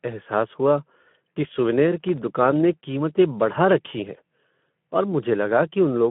एहसास हुआ कि सूवनेर की दुकान ने कीमतें बढ़ा रखी हैं, और मुझे लगा कि उन लोगों